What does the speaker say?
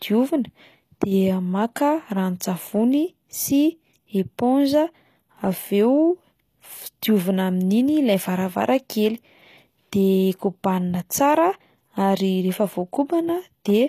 diovina dia maka ranon-tsavony sy éponge avy eo f- diovina amin'iny ilay varavarankely de kobanina tsara ary rehefa voakobana de